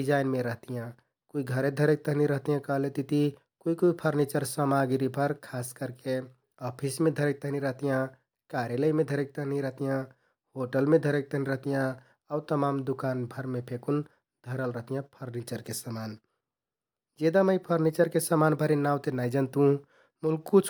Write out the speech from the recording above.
डिजाइनमे रहतियाँ । कुइ घरे धरेक तहनि रहतियाँ कहलेतिति कुइ कुइ फर्निचर समाग्रीभर खास करके अफिसमे धरेक तहनि रहतियाँ । कार्यालयमे धरेक तहनि रहतियाँ, होटलमे धरेक तहनि रहतियाँ आउ तमान दुकानभरमे फेकुन धरल रहतियाँ फर्निचरके समान । जेदा मै फर्निचरके समान भरिन नाउँ ते नाइ जन्तुँ मुल कुछ